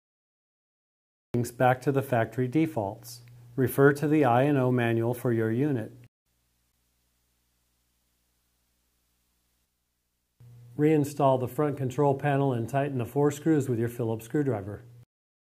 settings back to the factory defaults. Refer to the I&O manual for your unit. Reinstall the front control panel and tighten the four screws with your Phillips screwdriver.